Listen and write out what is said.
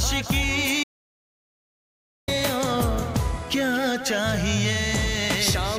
आशिकी और क्या चाहिए